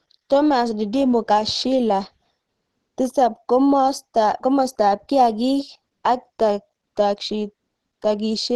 Thomas Didimu Kashililah. 7 Komostap. kiakik ak Takishet